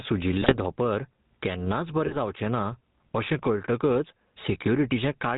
सुजिल्लें धोंपर केन्नाच बरें जावचें ना अशें कळटकच सॅक्युरिटीचें